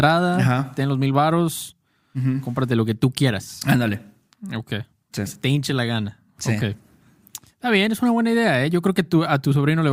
entrada, ten los mil varos, cómprate lo que tú quieras. Ándale. Ok. te hinche la gana. Sí. Está bien, es una buena idea, ¿eh? Yo creo que a tu sobrino le